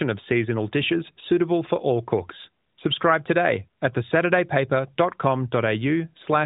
of seasonal dishes suitable for all cooks. Subscribe today at thesaturdaypaper.com.au slash